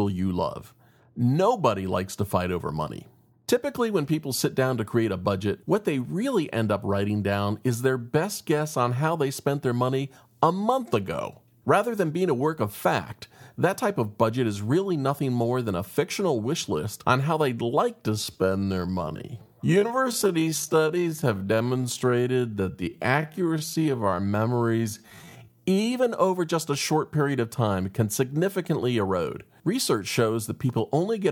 you love. Nobody likes to fight over money. Typically, when people sit down to create a budget, what they really end up writing down is their best guess on how they spent their money a month ago. Rather than being a work of fact, that type of budget is really nothing more than a fictional wish list on how they'd like to spend their money. University studies have demonstrated that the accuracy of our memories, even over just a short period of time, can significantly erode. Research shows that people only get